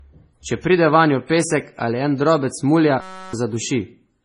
Če pride vanjo pesek ali en drobec mulja, se zaduši.